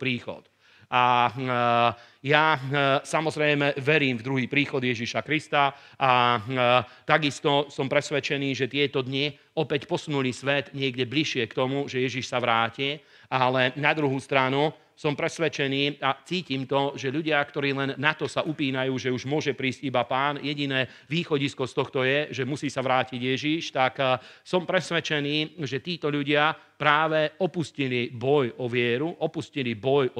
príchod. A e, ja samozrejme verím v druhý príchod Ježiša Krista a takisto som presvedčený, že tieto dni opäť posunuli svet niekde bližšie k tomu, že Ježiš sa vráti ale na druhú stranu som presvedčený a cítim to, že ľudia, ktorí len na to sa upínajú, že už môže prísť iba pán, jediné východisko z tohto je, že musí sa vrátiť Ježiš, tak eh, som presvedčený, že títo ľudia práve opustili boj o vieru, opustili boj o